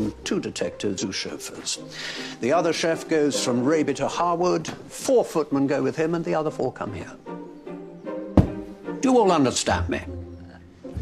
two detectives two chauffeurs. The other chef goes from Raby to Harewood, four footmen go with him and the other four come here. Do you all understand me?